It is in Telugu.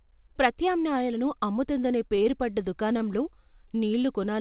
ప్రత్యామ్నాయాలను అమ్ముతుందనే పేరు పడ్డ దుకాణంలో నీళ్ళు